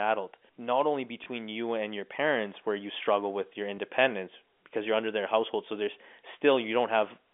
adult not only between you and your parents where you struggle with your independence because you're under their household so there's still you don't have